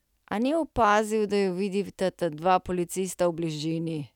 A ni opazil, da ju vidita dva policista v bližini.